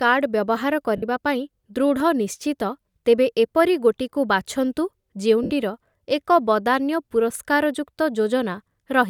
card ବ୍ୟବହାର କରିବା ପାଇଁ ଦୃଢ଼ନିଶ୍ଚିତ, ତେବେ ଏପରି ଗୋଟିକୁ ବାଛନ୍ତୁ ଯେଉଁଟିର, ଏକ ବଦାନ୍ୟ ପୁରସ୍କାରଯୁକ୍ତ ଯୋଜନା